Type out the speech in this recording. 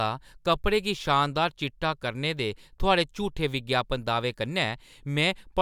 कपड़ें गी शानदार चिट्टा करने दे थुआढ़े झूठे विज्ञापन दाह्‌वें कन्नै में